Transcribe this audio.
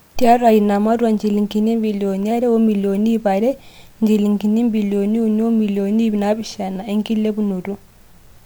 Tiatua ina matua, injilingini ibilioni are o milioni iip are o njilingini ibilioni uni o milioni iip naapishana enkilepunoto.